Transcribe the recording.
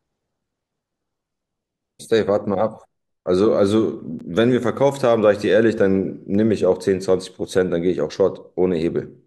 Stay, warte mal ab. Also, also, wenn wir verkauft haben, sage ich dir ehrlich, dann nehme ich auch 10, 20 Prozent, dann gehe ich auch Short ohne Hebel.